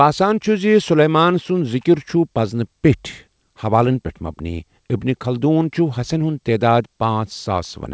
باسان چھُ زِ سلیمان سُنٛد ذكر چھُ پزنہٕ پیٚٹھۍ حوالن پٮ۪ٹھ مبنی، ابن خلدون چھُ ہسٮ۪ن ہُنٛد تعداد پانژھ ساس وَنان۔